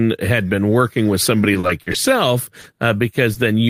had been working with somebody like yourself, uh, because then you